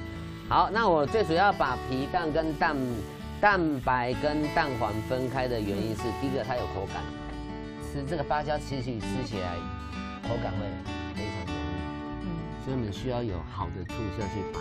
好，那我最主要把皮蛋跟蛋蛋白跟蛋黄分开的原因是，第一个它有口感。吃这个芭蕉其实吃起来口感会非常浓郁，嗯，所以我们需要有好的醋下去把